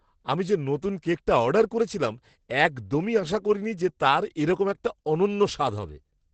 আমি যে নতুন কেকটা অর্ডার করেছিলাম, একদমই আশা করিনি যে তার এরকম একটা অনন্য স্বাদ হবে!